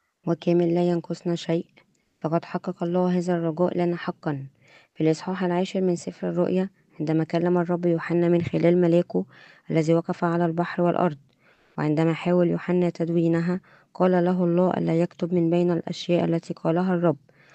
وكامل لا ينقصنا شيء فقد حقق الله هذا الرجاء لنا حقا في الإصحاح العاشر من سفر الرؤيا عندما كلم الرب يوحنا من خلال ملاكه الذي وقف على البحر والأرض وعندما حاول يوحنا تدوينها قال له الله ألا يكتب من بين الأشياء التي قالها الرب